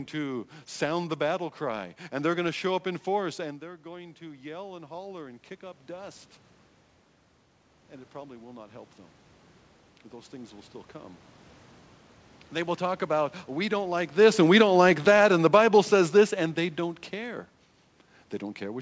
to sound the battle cry, and they're going to show up in force, and they're going to yell and holler and kick up dust. And it probably will not help them. Those things will still come. They will talk about, we don't like this, and we don't like that, and the Bible says this, and they don't care. They don't care what